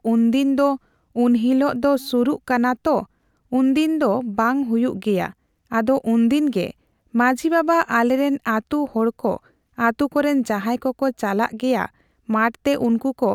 ᱩᱱᱫᱤᱱᱫᱚ ᱩᱱᱦᱤᱞᱚᱜ ᱫᱚ ᱥᱩᱨᱩᱜ ᱠᱟᱱᱟᱛᱚ ᱩᱱᱫᱤᱱ ᱫᱚ ᱵᱟᱝ ᱦᱩᱭᱩᱜ ᱜᱮᱭᱟ ᱟᱫᱚ ᱩᱱᱫᱤᱱᱜᱮ ᱢᱟᱺᱡᱷᱤ ᱵᱟᱵᱟ ᱟᱞᱮᱨᱮᱱ ᱟᱛᱩ ᱦᱚᱲᱠᱩ ᱟᱛᱩ ᱠᱚᱨᱮᱱ ᱡᱟᱦᱟᱸᱭ ᱠᱚᱠᱚ ᱪᱟᱞᱟᱜ ᱜᱮᱭᱟ ᱢᱟᱴᱛᱮ ᱩᱱᱠᱩᱠᱚ